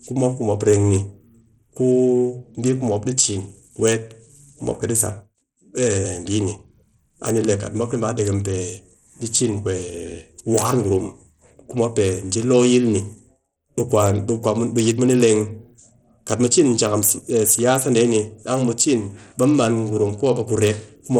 ku mop ku mop reng ni, ku bii ku mop ɗi cin weet, mop kɨ ɗi sat bii ni, a ni le kat mop ɗi ba dekem pe ji cin mmwan gurum be yit mu ni leng, kat mu cin jakam siyasa dee ni dang mu cin ɓe mu man gurum ku mop a kuret ku